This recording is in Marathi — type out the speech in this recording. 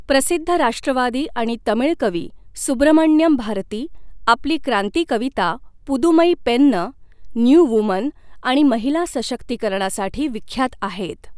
प्रसिद्ध राष्ट्रवादी आणि तमिळ कवी सुब्रमण्यम भारती, आपली क्रांती कविता पुदुमई पेन्न, न्यू वूमन आणि महिला सशक्तीकरणासाठी विख्यात आहेत.